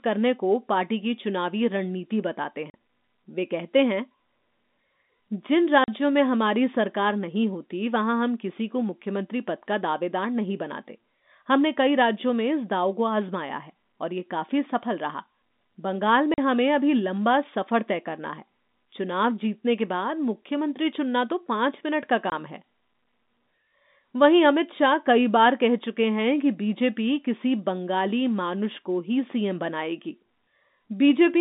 करने को पार्टी की चुनावी रणनीति बताते हैं वे कहते हैं जिन राज्यों में हमारी सरकार नहीं होती वहां हम किसी को मुख्यमंत्री पद का दावेदार नहीं बनाते हमने कई राज्यों में इस दाव को आजमाया है और ये काफी सफल रहा बंगाल में हमें अभी लंबा सफर तय करना है चुनाव जीतने के बाद मुख्यमंत्री चुनना तो पांच मिनट का काम है वहीं अमित शाह कई बार कह चुके हैं कि बीजेपी किसी बंगाली मानुष को ही सीएम बनाएगी बीजेपी